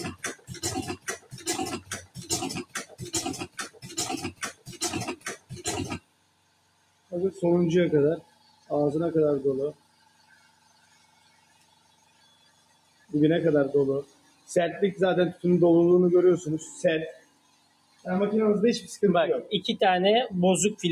Bakın sonuncuya kadar. Ağzına kadar dolu. Dibine kadar dolu. Sertlik zaten tüm doluluğunu görüyorsunuz. Sert. Yani makinamızda hiçbir sıkıntı Bak, yok. iki tane bozuk